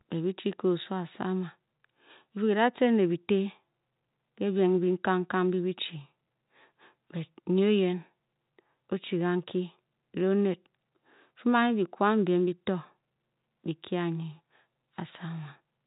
Bě byi chi ko oso osama, bi fuu ki da tcen ne bìté ke biem mbin kankang mbyi, bi chi, bot nyi oyen, o-chi kanki erenghe oned fum anyi bi kwang biem bito bi kye a nyi asama